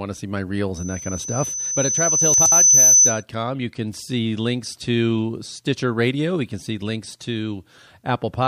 want to see my reels and that kind of stuff. But at traveltalespodcast.com, you can see links to Stitcher Radio. You can see links to Apple